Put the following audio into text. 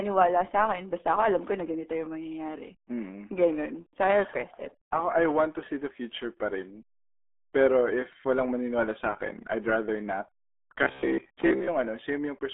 maniwala sa akin, basta ako alam ko na ganito yung mangyayari. Mm. Ganun. So I'll press it. Ako, I want to see the future pa rin. Pero if walang maniniwala sa akin, I'd rather not. Kasi same yung ano, same yung